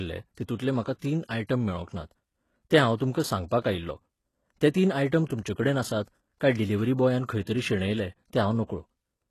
केल्ले, तितूंतले म्हाका तीन आयटम मेळोंक नात. तें हांव तुमका सांगपाक आयिल्लों. ते तीन आयटम तुमचेकडेन आसात, काय डिलिव्हरी बॉयान खंय तरी शेणयले तें हांव नकळो.